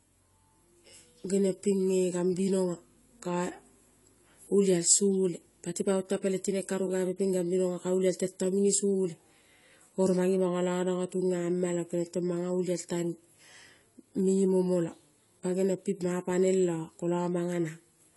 ngeniong pinge gambinonga ka olial sole. Pati paong tang peleng pati neng ka geniong ping ngambinongo ka olial sole tento mine sole, oro mange mongo lo nongo tungamalo keniong tong manga olial tane me momolo manga pa neng lo manga neng.